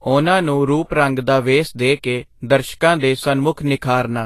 ਉਹਨਾਂ ਨੂੰ ਰੂਪ-ਰੰਗ ਦਾ ਵੇਸ ਦੇ ਕੇ ਦਰਸ਼ਕਾਂ ਦੇ ਸਨਮੁਖ ਨਿਖਾਰਨਾ.